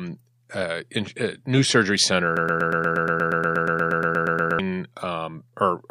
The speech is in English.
uh, in, uh, new surgery centers building um, or,